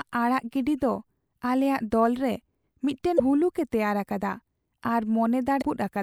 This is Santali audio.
ᱟᱲᱟᱜ ᱜᱤᱰᱤ ᱫᱚ ᱟᱞᱮᱭᱟᱜ ᱫᱚᱞᱨᱮ ᱢᱤᱫᱴᱟᱝ ᱵᱷᱩᱞᱩᱠᱼᱮ ᱛᱮᱭᱟᱨ ᱟᱠᱟᱫᱟ ᱟᱨ ᱢᱚᱱᱮ ᱫᱟᱲᱮᱭ ᱨᱟᱹᱯᱩᱫ ᱟᱠᱟᱫᱟ